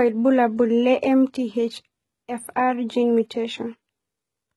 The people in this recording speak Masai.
ibulabul le MTHFR gene mutation?